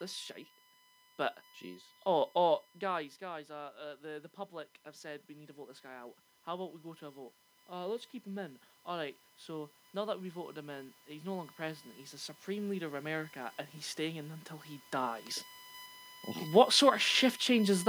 this shite, but jeez. Oh, oh, guys, guys, uh, uh, the the public have said we need to vote this guy out. How about we go to a vote? Uh, let's keep him in. All right. So now that we voted him in, he's no longer president. He's the supreme leader of America, and he's staying in until he dies. what sort of shift change is